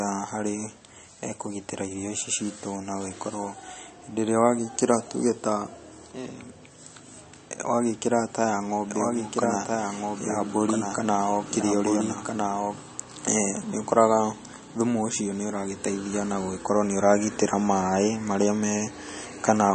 harĩ kũgitĩra irio ici citũ na gũgĩkorwo hĩndĩ ĩrĩa wagĩkĩra tuge ta, wagĩkĩra ta ya ng'ombe ũguo kana ya mbũri, kana o kĩrĩa ũrĩona. Nĩ ũkoraga thumu ũcio nĩ ũragĩteithia na gũgĩkorwo nĩ ũragitĩra maaĩ marĩa me, kana